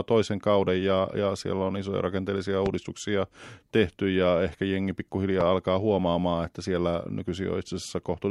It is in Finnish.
toisen kauden ja, ja siellä on isoja rakenteellisia uudistuksia tehty ja ehkä jengi pikkuhiljaa alkaa huomaamaan, että siellä nykyisin on itse asiassa kohtuullisen